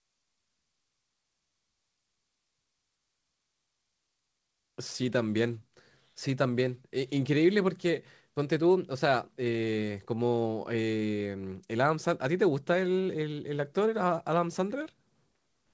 Sí, también. Sí, también. E- increíble porque, ponte tú, o sea, eh, como eh, el Adam Sandler, ¿a ti te gusta el, el, el actor el A- Adam Sandler?